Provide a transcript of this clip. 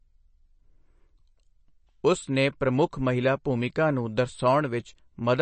ਉਸ ਨੇ ਪ੍ਰਮੁੱਖ ਮਹਿਲਾ ਭੂਮਿਕਾ ਨੂੰ ਦਰਸਾਉਣ ਵਿੱਚ ਮਦਦ